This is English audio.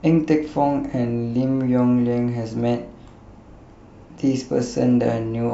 Ng Teng Fong and Lim Yong Liang has Met This Person that I know